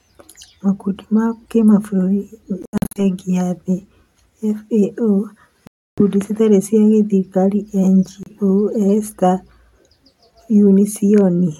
makundi ma kĩmabũrũri ya Bengi ya Thĩ, FAO, ikundi citarĩ cia gĩthirikari NGOs ta Unision,